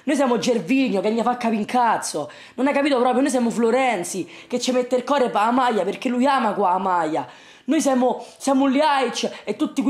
noi siamo Gervinio che gli fa capire in cazzo, non hai capito proprio, noi siamo Florenzi che ci mette il cuore per la maglia perché lui ama qua la maglia. Noi siamo, siamo gli Aic e tutti quei